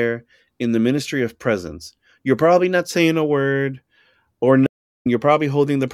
there in the ministry of presence. You're probably not saying a word or nothing. You're probably holding the